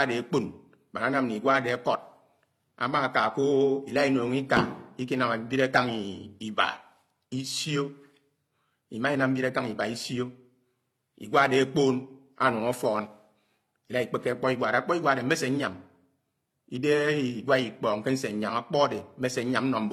adé akpȯn, man 'nam né igwá adé akọd, ama akakọ ila inung ìká ikinàm mbiele àkáng iba isio, imaa inam mbiele ákáng iba isio igwá ade akpoon anung afon. Ila ikpèkè akpo igwa, àkpọ́ igwa adẽ mmé sé ñyam, idehe igwa ikpóng ke nse nyám akpo ade mmé se nyam nnọ mbon